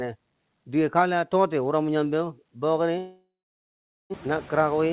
digekale a to ti wuro mo nyom be bori la kirako wii,